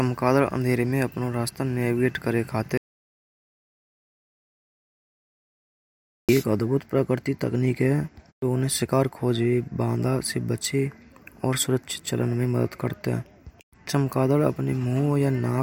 चमगादड़ अंधेरे में अपना रास्ता न खोज करें खातिर। यह अद्भुत प्रकृति तकनीक है। जो उन्हें शिकार खोजने बंधा से बचाए। और सुरक्षित चरण में मदद करते हैं। चमगादड़ अपने मुँह या नाक